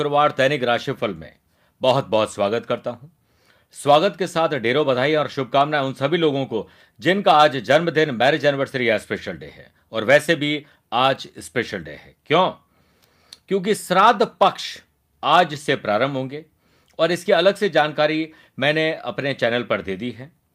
शुक्रवार दैनिक राशिफल में बहुत बहुत स्वागत करता हूं स्वागत के साथ ढेरों बधाई और शुभकामनाएं उन सभी लोगों को जिनका आज जन्मदिन मैरिज एनिवर्सरी या स्पेशल डे है और वैसे भी आज स्पेशल डे है क्यों क्योंकि श्राद्ध पक्ष आज से प्रारंभ होंगे और इसकी अलग से जानकारी मैंने अपने चैनल पर दे दी है